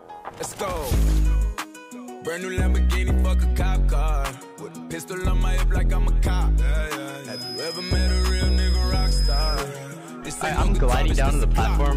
you. Let's go. Brand new Lamborghini, fuck a cop car. With a pistol on my hip like I'm a cop. Have you ever gliding down to the platform.